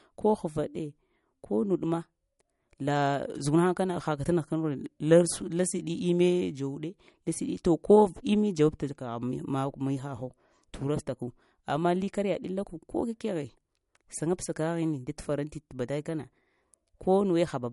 ko hvaɗee, ko nuɗ-ma; la zugunha kana haka tanagh-kanure las lasiɗi im nə dzoɗe lasidi to ko imme dzwbta kagh makw mihahwo turaftaku amma lakarya ɗili ko kakeghə sa-ŋgab sakaghine dat faranti tbadaikana ko nuwee haba